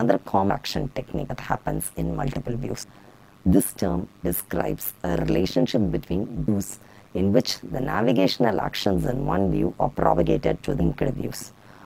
another common interaction technique that happens in multiple views. This term describes a relationship between views in which the navigational actions in one view are propagated to the linked views.